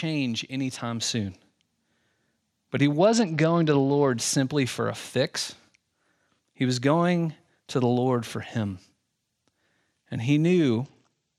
change anytime soon. But he wasn't going to the Lord simply for a fix, he was going to the Lord for him. And he knew,